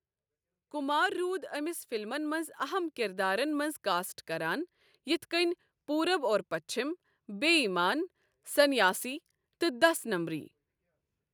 کمار روٗد أمِس فلمَن منٛز اہم کردارَن منٛز کاسٹ کران یِتھ کٔنۍ پورب اور پچھم، بے ایمان، سنیاسی، تہٕ دس نمبری۔